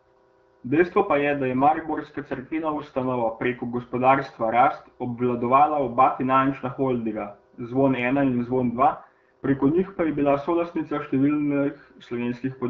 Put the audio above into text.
Dejstvo pa je, da je mariborska cerkvena ustanova preko Gospodarstva Rast obvladovala oba finančna holdinga Zvon Ena in Zvon Dva, preko njih pa je bila solastnica številnih slovenskih